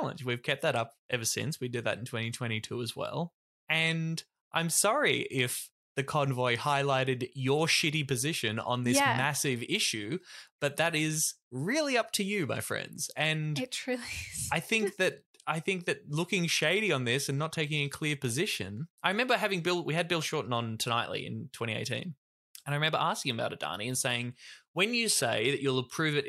challenge. We've kept that up ever since. We did that in 2022 as well. And I'm sorry if the convoy highlighted your shitty position on this yeah. massive issue, but that is really up to you, my friends. And it truly is. I think that I think that looking shady on this and not taking a clear position. I remember having Bill we had Bill Shorten on tonightly in 2018. And I remember asking about it, Adani and saying, when you say that you'll approve it